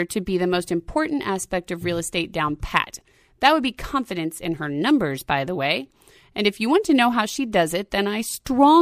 to be the most important aspect of real estate down pat. That would be confidence in her numbers, by the way. And if you want to know how she does it, then I strongly